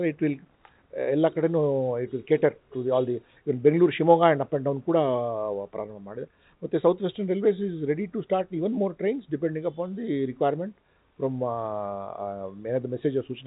it will ಎಲ್ಲ ಕಡೆಯೂ it will cater to the all the even Bengaluru Shivamogga and up and down ಕೂಡ ಪ್ರಾರಂಭ ಮಾಡಿದೆ ಮತ್ತು south western railways is ready to start even more trains depending upon the requirement from ಏನಾದರೂ message ಸೂಚನೆ